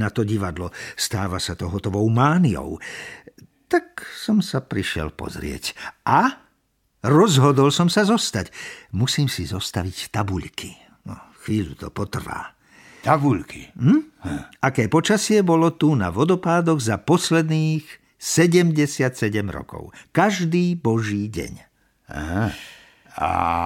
na to divadlo. Stáva sa to hotovou mániou. Tak som sa prišiel pozrieť. A rozhodol som sa zostať. Musím si zostaviť tabuľky. No, chvíľu to potrvá. Tabuľky? Hm? hm. Aké počasie bolo tu na vodopádoch za posledných 77 rokov. Každý boží deň. Aha. A